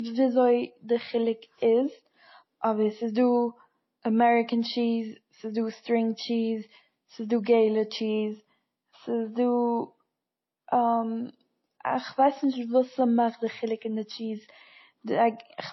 ווי אזוי די חילוק איז, אבער ס'איז דא אמעריקען טשיז, ס'איז דא סטרינג טשיז, ס'איז דא געלע טשיז, ס'איז דא איך ווייס נישט וואס ס'מאכט די חילוק אין די טשיז, די- איך